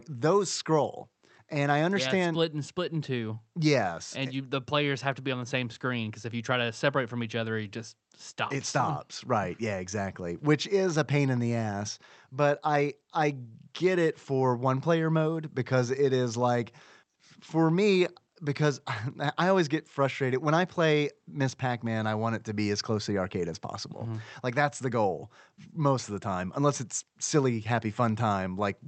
those scroll and I understand yeah, split and split in two. Yes, and you the players have to be on the same screen because if you try to separate from each other, you just stops. It stops, right? Yeah, exactly. Which is a pain in the ass, but I I get it for one player mode because it is like for me because I always get frustrated when I play Miss Pac Man. I want it to be as close to the arcade as possible. Mm-hmm. Like that's the goal most of the time, unless it's silly, happy, fun time. Like